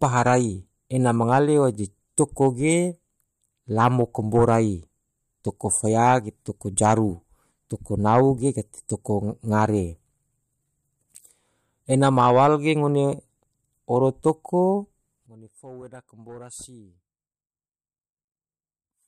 paharai ena mangale waje toko ge lamo kambo rai toko fya ge toko jaru. toko nau ge gate toko ngare ena awal ge ngone oro toko ngone fou ena kambo rasi